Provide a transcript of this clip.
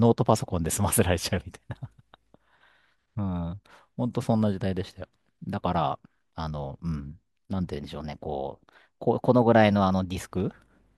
ノートパソコンで済ませられちゃうみたいなうん。ほんとそんな時代でしたよ。だから、あの、うん。なんて言うんでしょうね。こう、こう、このぐらいのあのディスク